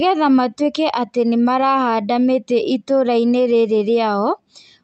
nĩgetha matwĩke atĩ nĩmarahanda mĩtĩ itũra-inĩ rĩrĩ rĩao